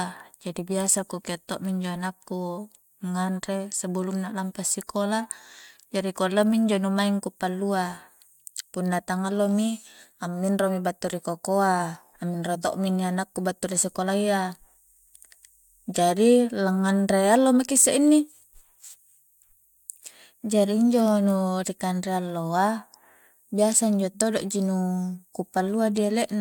jari biasa ku keo to'mi injo anakku nganre sebelum na lampa a'sikola jari ku alleang minjo nu maing ku pallu a punna tang allomi amminro mi battu ri kokoa amminro to'mi inni anakku battu ri sikolayya jari la nganre allo maki isse inni jari injo nu ri kanre alloa biasa injo todo'ji nu ku pallua di ele'na